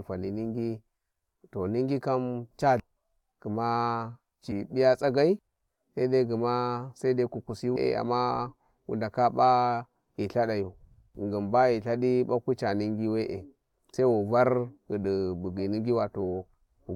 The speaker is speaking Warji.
ghi sina Ningi to Ca p`a tsaga dai gma, sai kukusi we'e amma wu ndaka a p`a ghi thadayu guingin ghi Ithadi bakwi ca Ningi, we`e sai wu var ghidi bugyi Ningi wato wu